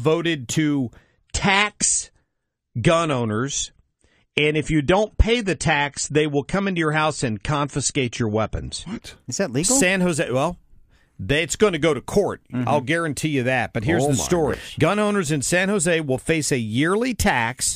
voted to tax gun owners and if you don't pay the tax, they will come into your house and confiscate your weapons. What? Is that legal? San Jose. Well, it's going to go to court. Mm-hmm. I'll guarantee you that. But here's oh the story gosh. gun owners in San Jose will face a yearly tax